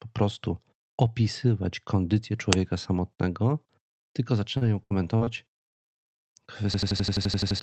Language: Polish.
po prostu opisywać kondycję człowieka samotnego, tylko zaczyna ją komentować w przewrotny,